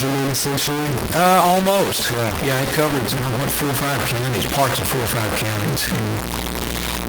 Benjamin, essentially. Uh, almost. Yeah. Yeah, it covered uh, what four or five counties, parts of four or five counties. Yeah.